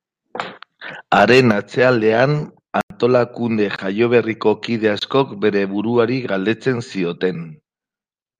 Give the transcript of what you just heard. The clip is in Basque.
Haren atzealdean, antolakunde jaioberriko kide askok bere buruari galdetzen zioten.